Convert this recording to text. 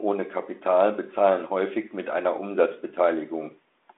ohne Kapital bezahlen häufig mit einer Umsatzbeteiligung.